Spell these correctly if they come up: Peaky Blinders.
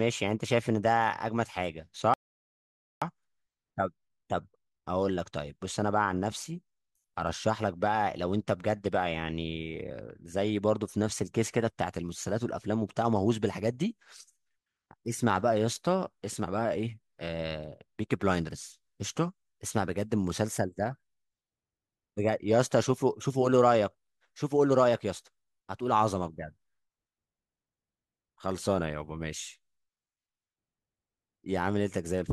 ماشي يعني انت شايف ان ده اجمد حاجه صح طب طب اقول لك طيب بص انا بقى عن نفسي ارشح لك بقى لو انت بجد بقى يعني زي برضو في نفس الكيس كده بتاعت المسلسلات والافلام وبتاع مهووس بالحاجات دي اسمع بقى يا اسطى اسمع بقى ايه آه بيكي بلايندرز قشطه اسمع بجد المسلسل ده بجد يا اسطى شوفه شوفه قول له رايك شوفه قول له رايك يا اسطى هتقول عظمه بجد خلصانه يابا ماشي يا عم ليلتك زي